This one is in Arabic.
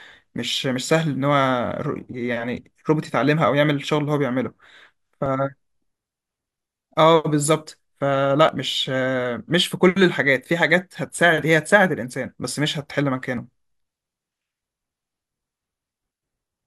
مش مش سهل إن هو رو- يعني روبوت يتعلمها أو يعمل الشغل اللي هو بيعمله ف آه بالظبط فلا مش آه، مش في كل الحاجات في حاجات هتساعد هي هتساعد الإنسان بس مش هتحل مكانه